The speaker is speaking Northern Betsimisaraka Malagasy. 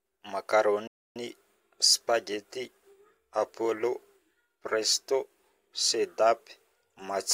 Makarony, spagety, apôlô; prestô; sedapy,